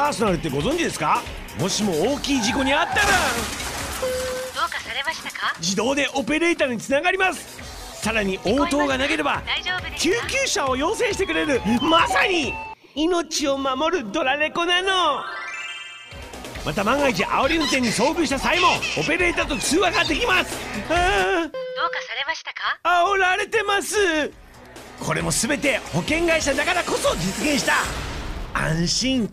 ーソナルってご存知ですかもしも大きい事故にあったらどうかされましたか自動でオペレーターにつながりますさらに応答がなければ救急車を要請してくれるまさに命を守るドラレコなのまた万が一煽り運転に遭遇した際もオペレーターと通話ができますどうかされましたか煽られてますこれも全て保険会社だからこそ実現した安心